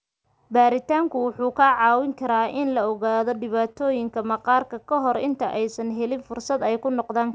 Baaritaanku wuxuu kaa caawin karaa in la ogaado dhibaatooyinka maqaarka ka hor inta aysan helin fursad ay ku noqdaan